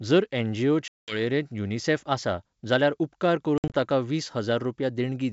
जर एनजीओचे वळेरेंत युनिसेफ आसा, जाल्यार उपकार करून ताका वीस हजार रुपया देणगी